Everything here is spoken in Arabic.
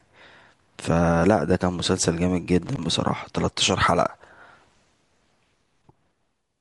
فلا ده كان مسلسل جامد جدا بصراحة 13 حلقة